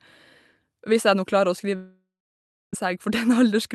Hvis jeg nå klarer å skrive seg for den aldersgruppa.